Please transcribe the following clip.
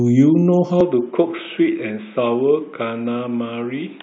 you know how to cook sweet and sour calamari